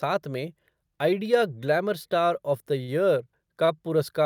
सात में Idea glamour star of the year का पुरस्कार